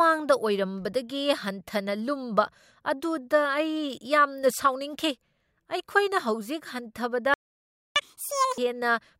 ꯃꯃꯥꯡꯗ ꯑꯣꯏꯔꯝꯕꯗꯒꯤ ꯍꯟꯊꯅ ꯂꯨꯝꯕ ꯑꯗꯨꯗ ꯑꯩ ꯌꯥꯝꯅ ꯁꯥꯎꯅꯤꯡꯈꯤ꯫ ꯑꯩꯈꯣꯏꯅ ꯍꯧꯖꯤꯛ ꯍꯟꯊꯕꯗ ꯁꯦꯜ ꯍꯦꯟꯅ